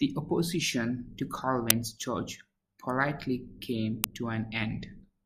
The opposition to Calvin's church polity came to an end.